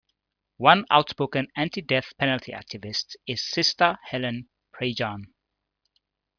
One out-spoken anti-death penalty activist is Sister Helen Prejean.